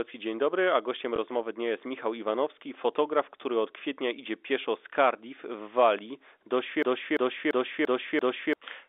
Gałecki, dzień dobry, a gościem rozmowy dnia jest Michał Iwanowski, fotograf, który od kwietnia idzie pieszo z Cardiff w Walii do Świebodzic.